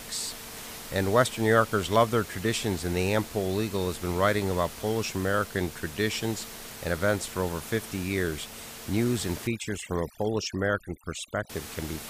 And Western New Yorkers love their traditions, and the Am-Pol Eagle has been writing about Polish American traditions and events for over 50 years, news and features from a Polish American perspective can be